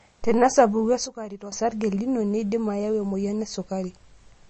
tenesapuku esukari to sarge lino neindim ayau emoyian esukari.